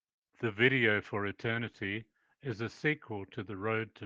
The video for "Eternity" is a sequel to "The Road to